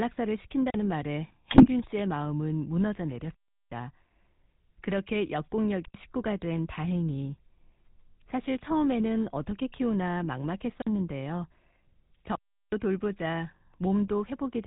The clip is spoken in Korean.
안락사를 시킨다는 말에 행균 씨의 마음은 무너져 내렸습니다. 그렇게 역공역의 식구가 된 다행이 사실 처음에는 어떻게 키우나 막막했었는데요. 정성으로 돌보자 몸도 회복이